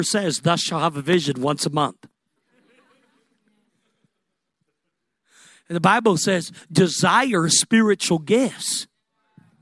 says, Thus shall have a vision once a month. And the Bible says, Desire spiritual gifts,